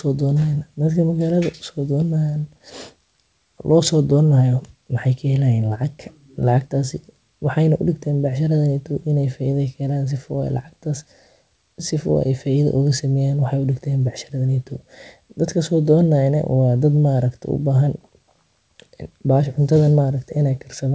usodonanayin, marki magalaada ee u so donanayin, oo magalaada lo so donanayo mexee kahelayin lacag, lacagtasi wexeyna u digteen in ee becsharaada in ee faidho ka kenan sifo lacagtas ee faidha oga sameyan, wexee u digteen becshaarada neto in ee ku sameyan, dadka so donanayana ma aragta waa dad u bahan, cuntaada in ee karsaada